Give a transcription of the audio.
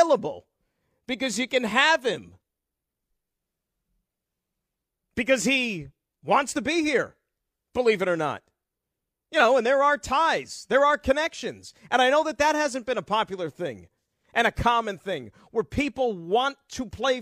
available because you can have him because he wants to be here, believe it or not. You know, and there are ties, there are connections. And I know that that hasn't been a popular thing and a common thing where people want to play